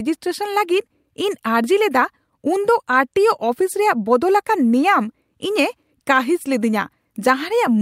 registration ᱞᱟᱹᱜᱤᱫ ᱤᱧ ᱟᱹᱨᱡᱤ ᱞᱮᱫᱟ ᱩᱱᱫᱚ ᱟᱨ ᱴᱤ ᱳ ᱚᱯᱷᱤᱥ ᱨᱮᱭᱟᱜ ᱵᱚᱫᱚᱞ ᱟᱠᱟᱱ ᱱᱮᱭᱟᱢ ᱤᱧᱮ ᱠᱟᱺᱦᱤᱥ ᱞᱮᱫᱮᱧᱟ ᱡᱟᱦᱟᱸ ᱨᱮᱭᱟᱜ